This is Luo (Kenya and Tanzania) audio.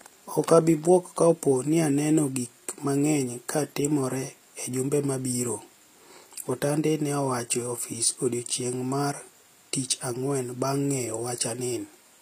Ok ibibwok ka opo ani eno gik manig'eniy ka timore e jumbe moko mabiro mabiro", Atanidi ni e owacho e ofise e odiechienig' mar Tich Anig'weni banig' nig'eyo wach Anini